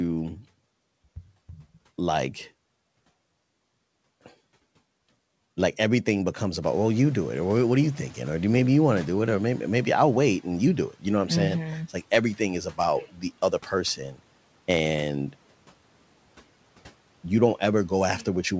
to like like everything becomes about well oh, you do it or what are you thinking or do maybe you want to do it or maybe maybe I'll wait and you do it you know what I'm saying mm-hmm. it's like everything is about the other person and you don't ever go after what you